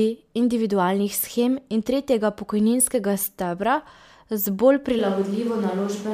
individualnih shem in tretjega pokojninskega stebra z bolj prilagodljivo naložbeno